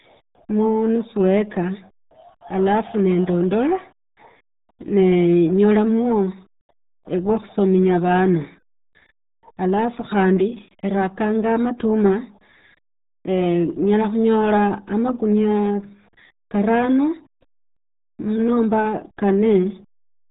mu nusu acre, alafu nendondola nenyola mwo ouwakhusominya vana. Alafu khandi erakanga amatuma eeh, nyela khunyola makunia karano nomba kane